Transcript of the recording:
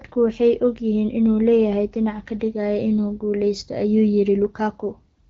“Dadku waxay ogyihiin inuu leeyahay dhinac ka dhigaya inuu guuleysto,” ayuu yiri Lukaku.